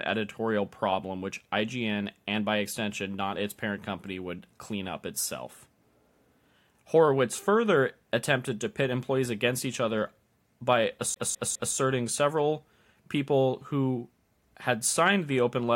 editorial problem, which IGN, and by extension, not its parent company, would clean up itself. Horowitz further attempted to pit employees against each other by asserting several people who had signed the open